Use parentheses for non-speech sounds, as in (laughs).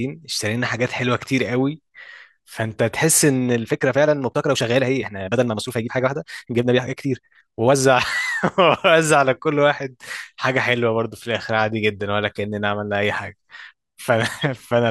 اشترينا حاجات حلوة كتير قوي فانت تحس ان الفكرة فعلا مبتكرة وشغالة هي احنا بدل ما مصروف هيجيب حاجة واحدة جبنا بيها حاجات كتير ووزع (laughs) ووزع على كل واحد حاجة حلوة برضو في الآخر عادي جدا ولا كأننا عملنا أي حاجة فانا (laughs) فانا